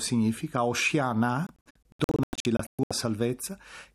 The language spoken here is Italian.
significa Oshiana, donaci la tua salvezza,